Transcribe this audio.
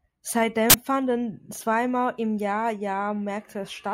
Seitdem fanden zweimal im Jahr Jahrmärkte statt,